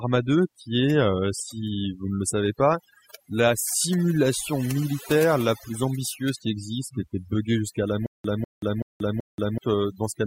Arma 2 qui est, euh, si vous ne le savez pas, la simulation militaire la plus ambitieuse qui existe, qui hmm. était buggée jusqu'à la moelle, euh, dans ce qu'elle